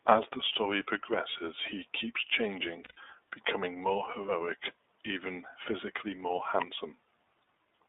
As the story progresses he keeps changing, becoming more heroic, even physically more handsome.